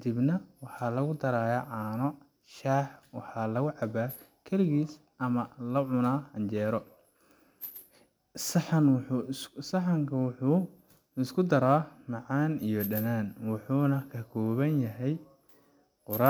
kadib nah waxaa lagui darayaa caano shaah waxaa lagu cabaa keligis ama lacuna canjero saxan waxuu isku daraa amacan iyo dhanan waxuna ka koabn yahay